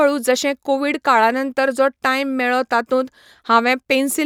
जशें कोविड काळा नंतर जो टायम मेळ्ळो तातूंत, हांवें पॅन्सील